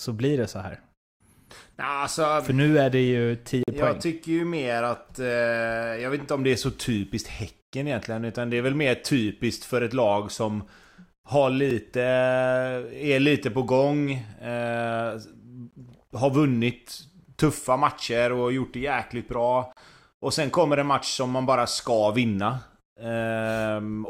så blir det så här. Alltså, För nu är det ju 10 poäng. Jag tycker ju mer att... Eh, jag vet inte om det är så typiskt Häcken egentligen. Utan det är väl mer typiskt för ett lag som har lite... Är lite på gång. Eh, har vunnit tuffa matcher och gjort det jäkligt bra. Och sen kommer en match som man bara ska vinna. Ehm,